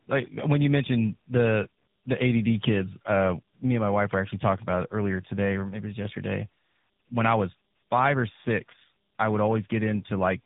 like when you mentioned the the ADD kids, uh, me and my wife were actually talking about it earlier today, or maybe it was yesterday. When I was five or six, I would always get into like